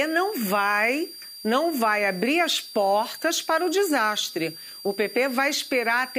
não vai não vai abrir as portas para o desastre. O PP vai esperar até